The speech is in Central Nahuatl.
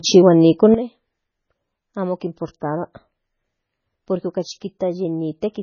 mochihua ni konen amo kinportarua por que okachi kijta in no tekitl